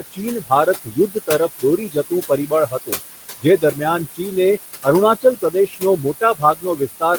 ચીન ભારત યુદ્ધ તરફ દોરી જતું પરિબળ હતું, જે દરમિયાન ચીને અરુણાચલ પ્રદેશનો મોટા ભાગનો વિસ્તાર કબજે